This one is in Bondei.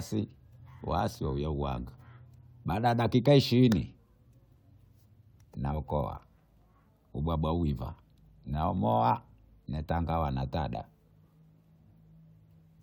wasi wahuyauyanga baada ya dakika ishirini naokoa ubwabwa uhiva naomowa netaonatada.